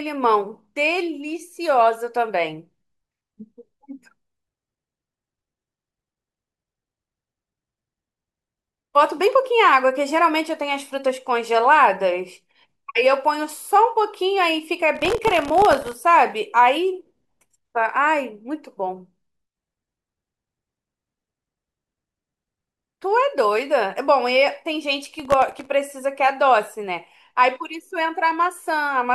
limão. Deliciosa também. Boto bem pouquinho água, que geralmente eu tenho as frutas congeladas. Aí eu ponho só um pouquinho, aí fica bem cremoso, sabe? Aí, tá, ai, muito bom. Tu é doida? É bom, e tem gente que, go- que precisa que adoce, né? Aí por isso entra a maçã. A